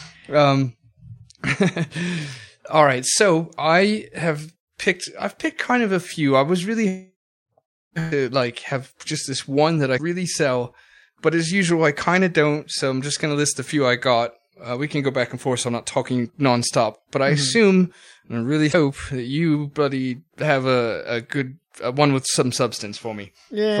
Um, all right, so I have picked. I've picked kind of a few. I was really like have just this one that I really sell but as usual, I kind of don't, so I'm just going to list a few I got. Uh, we can go back and forth, so I'm not talking nonstop. But I mm-hmm. assume and I really hope that you, buddy, have a, a good one with some substance for me yeah.